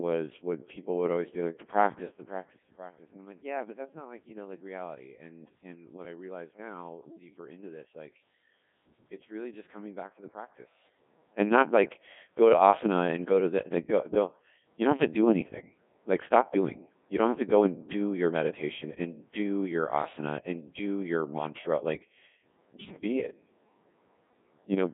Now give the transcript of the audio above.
was what people would always be like, the practice, the practice, the practice, and I'm like, yeah, but that's not like you know, like reality. And and what I realize now, deeper into this, like, it's really just coming back to the practice, and not like go to asana and go to the like go don't you don't have to do anything like, stop doing. You don't have to go and do your meditation and do your asana and do your mantra. Like, just be it. You know,